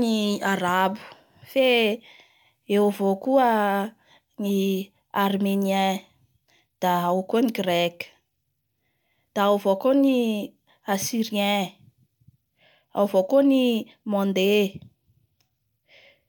agny Arabo, fe eo avao koa ngy armenien da ao koa ny grec da ao avao koa ny assirien ao avao koa ny monde,